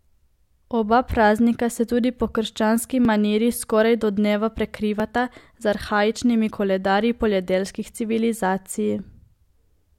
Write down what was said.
Oba praznika se tudi po krščanski maniri skoraj do dneva prekrivata z arhaičnimi koledarji poljedelskih civilizacij.